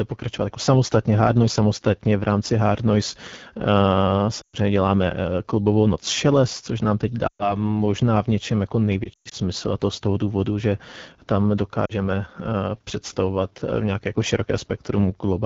pokračovat jako samostatně Hard Noise, samostatně v rámci Hard Noise. Eh, samozřejmě děláme eh, klubovou noc Šelest, což nám teď dává možná v něčem jako největší smysl a to z toho důvodu, že tam dokážeme představovat nějaké jako široké spektrum